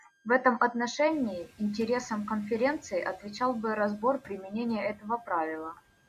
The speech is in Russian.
В этом отношении интересам Конференции отвечал бы разбор применения этого правила.